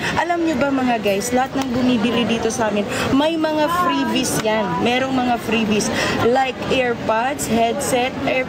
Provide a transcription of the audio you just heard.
Alam niyo ba mga guys, lahat ng bumibili dito sa amin, may mga freebies yan. Merong mga freebies. Like AirPods AirPods, headset,